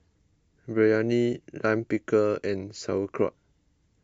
Biryani Lime Pickle and Sauerkraut